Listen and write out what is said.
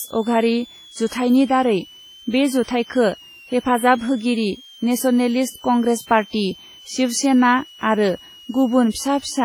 अघाड़ी जुथाइनि दारै बे जुथाइखो हेफाजाब होगिरि नेशनेलिस्ट कंग्रेस पार्टी, शिवसेना आरो गुबुन फिसा फिसा